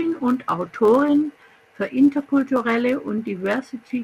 und Autorin für "Interkulturelle und Diversity-Kompetenz.